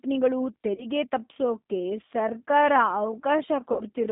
ಕಂಪ್ನಿಗಳು ತೆರಿಗೆ ತಪ್ಸೋಕೆ ಸರ್ಕಾರ ಅವ್ಕಾಶ ಕೊಡ್ತಿರೋದು